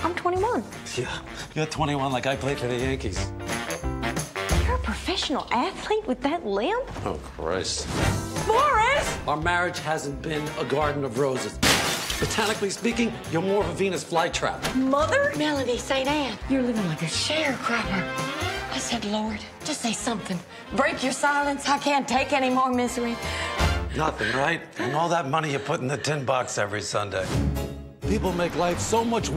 I'm 21. Yeah, you're 21 like I played for the Yankees. You're a professional athlete with that lamp? Oh, Christ. Boris! Our marriage hasn't been a garden of roses. Botanically speaking, you're more of a Venus flytrap. Mother? Melody St. Anne, you're living like a sharecropper. I said, Lord, just say something. Break your silence. I can't take any more misery. Nothing, right? And all that money you put in the tin box every Sunday. People make life so much